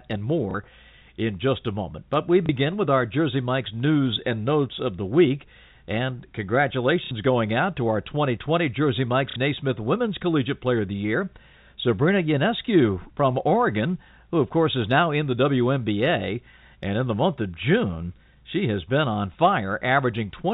and more in just a moment. But we begin with our Jersey Mike's news and notes of the week. And congratulations going out to our 2020 Jersey Mike's Naismith Women's Collegiate Player of the Year, Sabrina Ionescu from Oregon, who, of course, is now in the WNBA. And in the month of June, she has been on fire, averaging